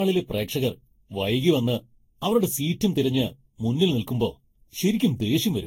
ഹാളിലെ പ്രേക്ഷകർ വൈകി വന്ന് അവരുടെ സീറ്റും തിരഞ്ഞ് മുന്നിൽ നിൽക്കുമ്പോ ശരിക്കും ദേഷ്യം വരും.